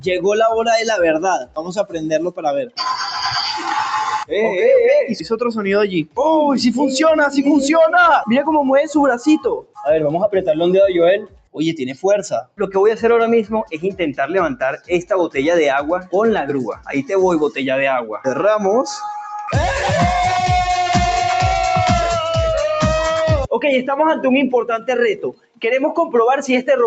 Llegó la hora de la verdad. Vamos a prenderlo para ver. Eh, ok, eh, ok. Eh. Hizo otro sonido allí. ¡Uy, Si funciona, si funciona! Mira cómo mueve su bracito. A ver, vamos a apretarlo un dedo Joel. Oye, tiene fuerza. Lo que voy a hacer ahora mismo es intentar levantar esta botella de agua con la grúa. Ahí te voy, botella de agua. Cerramos. Ok, estamos ante un importante reto. Queremos comprobar si este